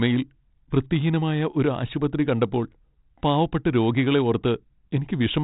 സിനിമയിൽ വൃത്തിഹീനമായ ഒരു ആശുപത്രി കണ്ടപ്പോൾ പാവപ്പെട്ട രോഗികളെ ഓർത്ത് എനിക്ക് വിഷമം